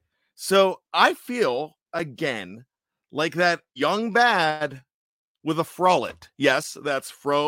So I feel again like that young bad with a frolet. Yes, that's fro